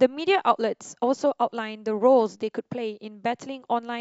the media outlets also outlined the roles they could play in battling online